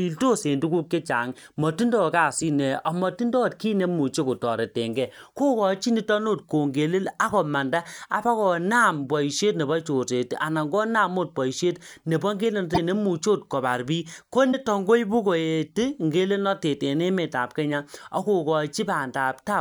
konyolildos en tugk chechang motindo kazit neyoe amotindo oot kit neimuche kotoretengee kokochin nitok oot kongelel akomanda abakonam boishet nepo chorset anan konam oot boishet nepo ngelenotetneimuche ot kobar biik ko nitok koibukooeti ngelelnotet en emetab kenya akokochi bandap taa